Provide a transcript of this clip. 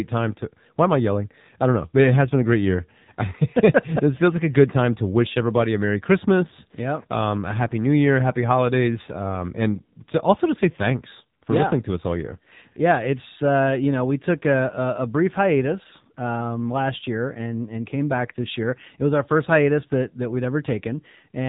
time to. Why am I yelling? I don't know, but it has been a great year. this feels like a good time to wish everybody a Merry Christmas. Yeah. Um, a Happy New Year, Happy Holidays, um, and to also to say thanks for yeah. listening to us all year. Yeah, it's uh, you know we took a, a, a brief hiatus um, last year and and came back this year. It was our first hiatus that that we'd ever taken,